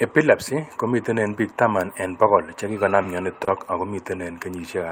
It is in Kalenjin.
Epilepsy komiten en biik taman en bogol chekikonam myonitok ako miten en kenyisiek